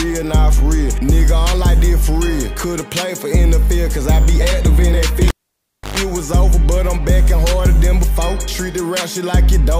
real, nah, for real. Nigga, all I did for real. Could've played for NFL, cause I be active shit was over, but I'm back and harder than before. Treat the rap shit like it dope